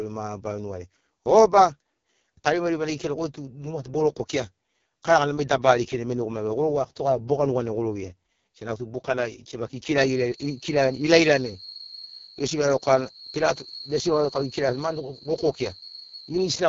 mabarari nugariai oba tarima na gikiragianigoi tu numa tu boro kokia karagana. karagana mai dabara likinai mai nai goma veiato goro gwatogaia boga nuganai goro veia senagiau tu bukana kika gikiragiani ilailanai iesu veregauka <> gekiragiato mai tu gokokia inigesina